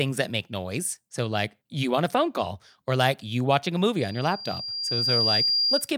things that make noise. So like you on a phone call or like you watching a movie on your laptop. So sort of like let's keep